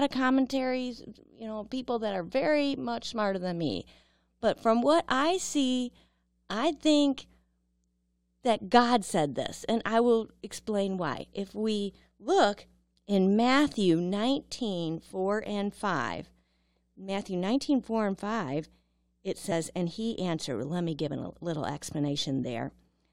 of commentaries, you know, people that are very much smarter than me. But from what I see, I think that God said this, and I will explain why. If we look in Matthew 19, 4 and 5, Matthew 19, 4 and 5, it says, And he answered, let me give a little explanation there.